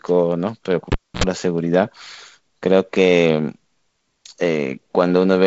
¿no? Preocupado la seguridad. Creo que eh, cuando uno ve